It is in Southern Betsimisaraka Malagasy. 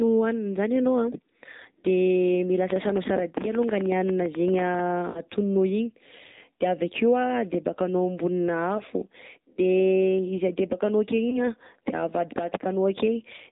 hanina zany anao a, de mila sasanao sara by alongany hanina zegny a atononao igny de avekio an adebakanao ambonin'ny afo, de izy adebakanao akegny a de avadibadikanao akegny